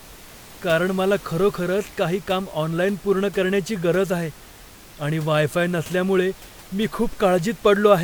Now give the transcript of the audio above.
कारण मला खरोखरच काही काम ऑनलाइन पूर्ण करण्याची गरज आहे, आणि वाय फाय नसल्यामुळे मी खूप काळजीत पडलो आहे".